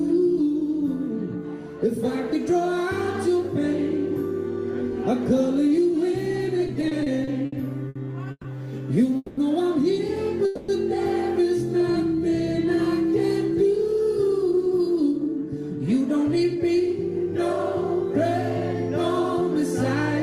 you If I could draw out your pain I'll color you